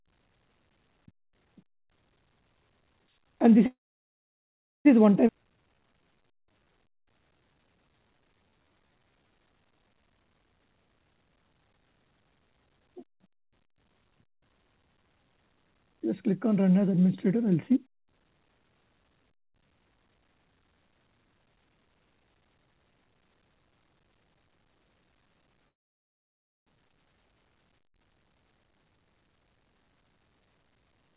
And this is one-time Just click on run as administrator, I'll see.